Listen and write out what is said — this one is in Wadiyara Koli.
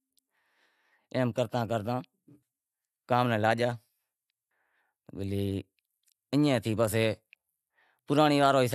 ایم کرتا کرتا کام نیں لاگیا بیلی ایئں تھی پسے پرانڑیاں رو